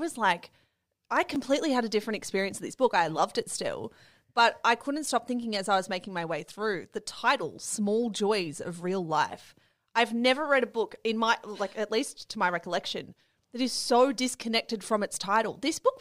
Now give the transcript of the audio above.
was like, I completely had a different experience of this book. I loved it still. But I couldn't stop thinking as I was making my way through the title, Small Joys of Real Life. I've never read a book in my, like, at least to my recollection, that is so disconnected from its title. This book